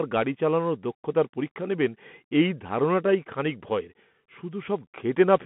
গাড়ি চালানোর দক্ষতার পরীক্ষা নেবেন এই ধারণাটাই খানিক ভয়ের। শুধু সব ঘেঁটে না